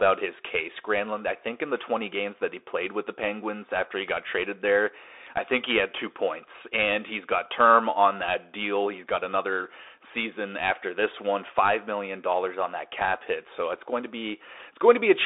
out his case. Granlund, I think in the 20 games that he played with the Penguins after he got traded there, I think he had 2 points and he's got term on that deal. He's got another season after this one, 5 million dollars on that cap hit. So it's going to be it's going to be a